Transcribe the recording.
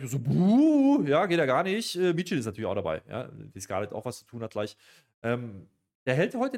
so, buh, ja, geht ja gar nicht. Äh, Mitchell ist natürlich auch dabei, ja, die Scarlett auch was zu tun hat gleich. Ähm, der hält heute